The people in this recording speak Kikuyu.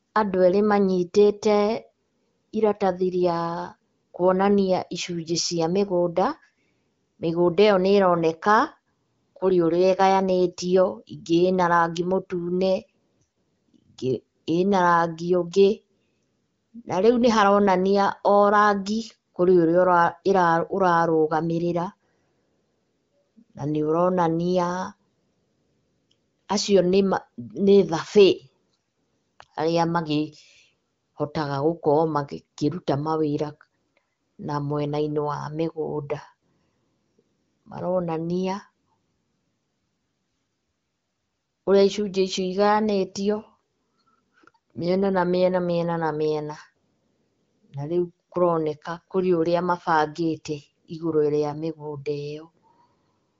andũ erĩ manyitĩte iratathi rĩa kuonania icunjĩ cia mũgũnda. Mĩgũnda ĩyo nĩ ĩroneka kũrĩ ũrĩa ĩgayanĩtio, ĩngĩ ĩna rangi mũtune, ĩngĩ ĩna rangi ũngĩ, na rĩu nĩ haronania o rangi, kũrĩ ũrĩa ĩra, ũrarũgamĩrĩra na nĩ ũronania acio nĩma nĩ thabĩĩ, arĩa makĩhotaga kũruta wĩra ũcio wa gũkorwo makĩruta mawĩra na mwena-inĩ wa mĩgũnda. Maronania ũrĩa icunjĩ icio igayanĩtio mĩena na mĩena, mĩena na mĩena na rĩũ kũroneka kũrĩ ũrĩa mabangĩte igũrũ rĩa mĩgũnda ĩyo,